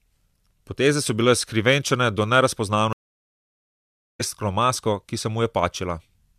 Poteze so bile skrivenčene do nerazpoznavnosti, groteskno masko, ki se mu je pačila.